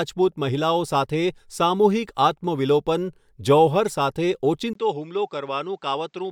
રાજપૂત મહિલાઓ સાથે સામુહિક આત્મવિલોપન, જૌહર સાથે ઓચિંતો હુમલો કરવાનું કાવતરું